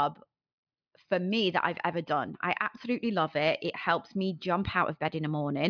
for me that I've ever done. I absolutely love it. It helps me jump out of bed in the morning.